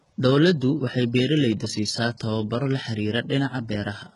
Dawladdu waxay beeralayda siisaa tababaro la xidhiidha dhinaca beeraha.